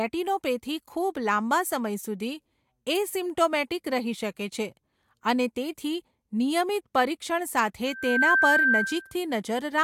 retinopathy ખૂબ લાંબા સમય સુધી એસિમ્પ્ટોમેટિક રહી શકે છે, અને તેથી નિયમિત પરીક્ષણ સાથે તેના પર નજીકથી નજર